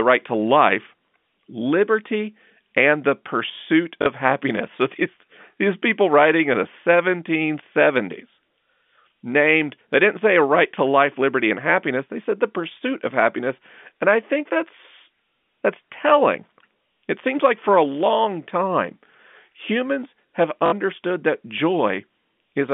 right to life, liberty, and the pursuit of happiness. So these, these people writing in the 1770s named, they didn't say a right to life, liberty, and happiness. They said the pursuit of happiness. And I think that's that's telling. It seems like for a long time, humans have understood that joy is